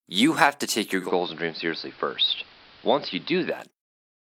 you have to take your goals and dreams seriously first. Once you do that,